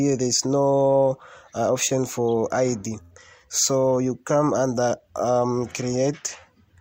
here there's no uh, option for id so you come under um, create